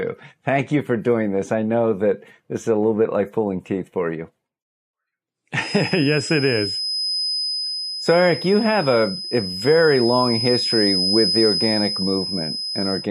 Thank you for doing this. I know that this is a little bit like pulling teeth for you. yes, it is. So, Eric, you have a, a, very long history with the organic movement and